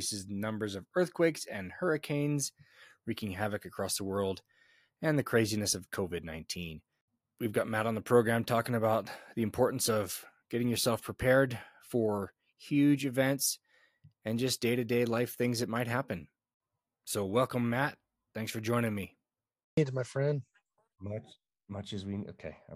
numbers of earthquakes and hurricanes wreaking havoc across the world, and the craziness of COVID 19. We've got Matt on the program talking about the importance of getting yourself prepared for huge events and just day to day life things that might happen. So, welcome, Matt. Thanks for joining me. Hey, my friend. Much, much as we okay,